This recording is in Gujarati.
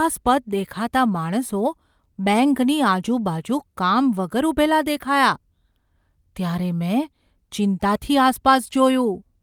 શંકાસ્પદ દેખાતા માણસો બેંકની આજુબાજુ કામ વગર ઊભેલા દેખાયા, ત્યારે મેં ચિંતાથી આસપાસ જોયું.